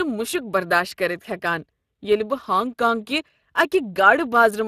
مُشُک برداشت کٔرتھ ہیکان ییٚلہ بہٕ ہانگ کانگ کہِ اکِہ گاڈٕ بازرٕ